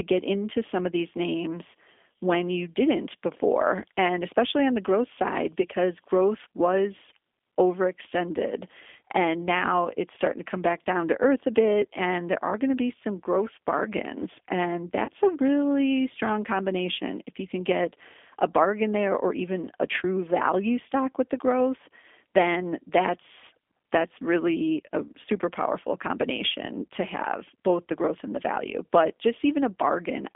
get into some of these names when you didn't before, and especially on the growth side, because growth was overextended. And now it's starting to come back down to earth a bit, and there are going to be some growth bargains. And that's a really strong combination. If you can get a bargain there or even a true value stock with the growth, then that's that's really a super powerful combination to have both the growth and the value. But just even a bargain